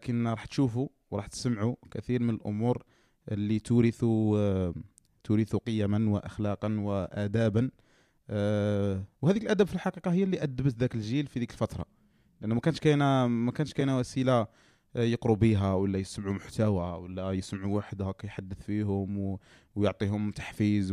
راح تشوفوا وراح تسمعوا كثير من الامور اللي تورث تورث قيما واخلاقا وادابا وهذه الادب في الحقيقه هي اللي ادبت ذاك الجيل في ذيك الفتره لانه ما كانتش كاينه ما كانتش كاينه وسيله آه، يقروا بيها ولا يسمعوا محتوى ولا يسمعوا واحد هكا يحدث فيهم و... ويعطيهم تحفيز